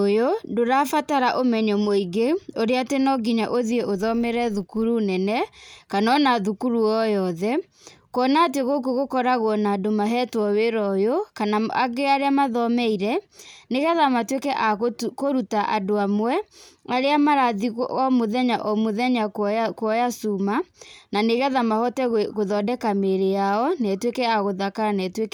ũyũ, ndũrabatara ũmenyo mũingĩ, ũrĩa atĩ no nginya ũthiĩ ũthomere thukuru nene, kana ona thukuru o yothe. Kuona atĩ gũkũ gũkoragwo na andũ mahetwo wĩra ũyũ, kana angĩ arĩa mathomeire, nĩgetha matuĩke a kũruta andũ amwe, arĩa marathiĩ o mũthenya o mũthenya kwoya, kwoya cuma. Na nĩgetha mahote gũthondeka mĩrĩ yao, na ĩtuĩke ya gũthakara, na